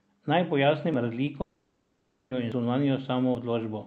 Naj pojasnim razliko in zunanjo samoodločbo.